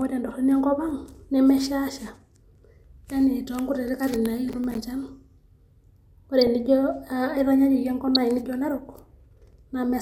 ntokitin enkop ang nemeshaasha, tonkuti katitin ake esha ore enijo aitanyanyikie enkop nijo narok na